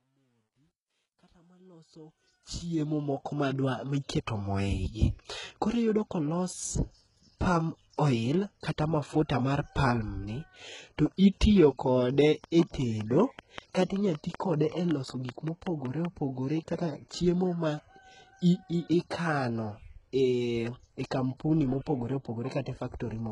modhi kata maloso chiemo moko miketo moo e igi, koro iyudo kolos palm oil kata mafuta mar pam ni to itiyo kode e tedo kata inyalo ti kode e loso gik mopogore opogore kaka chiemo ma ikano e kampuni mopogore opogore kata e factory